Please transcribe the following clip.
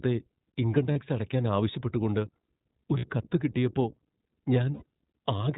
income tax അടയ്ക്കാൻ ആവശ്യപ്പെട്ടുകൊണ്ട് ഒരു കത്ത് കിട്ടിയപ്പോ ഞാൻ ആകെ